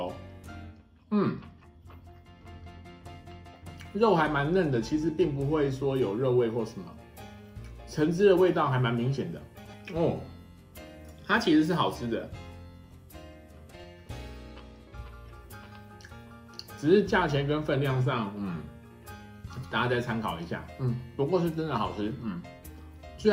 嗯。肉还蛮嫩的，其实并不会说有肉味或什么，橙汁的味道还蛮明显的，哦，它其实是好吃的，只是价钱跟分量上，嗯，大家再参考一下，嗯，不过是真的好吃，嗯，虽